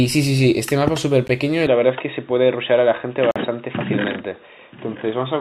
sí, sí, sí, este mapa es súper pequeño y la verdad es que se puede rushear a la gente bastante fácilmente. Entonces vamos a